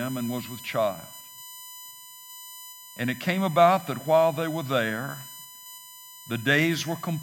and was with child. And it came about that while they were there, the days were